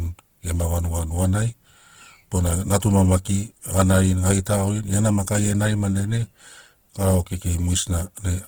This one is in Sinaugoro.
gema vanuga nuganai bona natuma maki ga naririni ga gitagaurini gia na maki gai e narimani dainai garagogu kekei mogesina dainai